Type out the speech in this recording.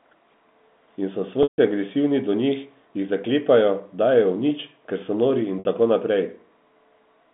In so svojci agresivni do njih, jih zaklepajo, dajejo v nič, ker so nori in tako naprej.